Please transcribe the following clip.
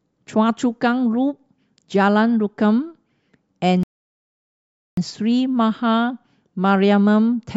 Choa Chu Kang Loop Jalan Rukam and Sree Maha Mariamman